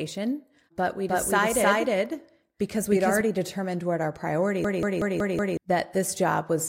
conversation, but we decided because we'd already determined what our priorities that this job was